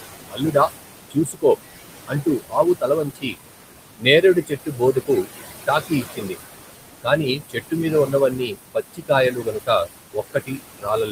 అల్లుడా ! చూసుకో ! అంటూ ఆవు తలవంచి నేరేడు చెట్టుబోదెకు టాకీ ఇచ్చింది. కాని చెట్టు మీద ఉన్నవన్నీ పచ్చికాయలు గనుక ఒక్కటి రాలలేదు.